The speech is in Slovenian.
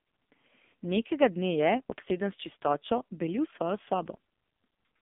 Nekega dne je, obseden s čistočo, belil svojo sobo.